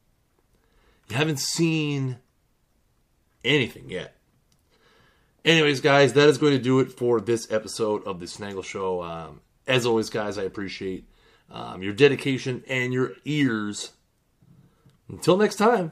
you haven't seen anything yet. Anyways, guys, that is going to do it for this episode of the Snaggle Show. Um, as always, guys, I appreciate um, your dedication and your ears. Until next time,